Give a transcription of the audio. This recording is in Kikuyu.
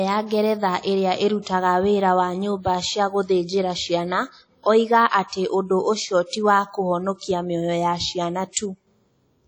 ya Ngeretha ĩrĩa ĩrutaga wĩra wa nyumba cia gũthenjera ciana, oiga atĩ ũndũ ũcio ti wa kũhonokia mĩoyo ya ciana tu